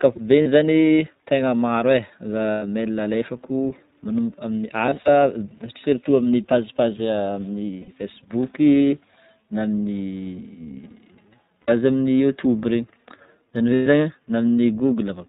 ankapobeny zany tegna maro e raha mail alefako manomboka amin'ny asa, surtout amin'ny page page amin'ny facebook, na amin'ny page amin'ny youtube regny, zany hoe zegny na amin'ny google vô,